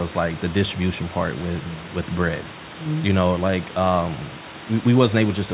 was like the distribution part with with bread. Mm-hmm. You know, like um, we, we wasn't able just to